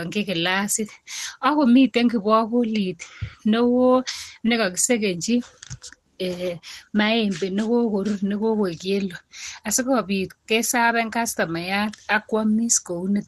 kilasit. Akomiten kibakulit neuo nekakisekenchi um maembe nekokorur, nekokoi kelu. Asikobit kesaven kastomayat, akwamis kouniton.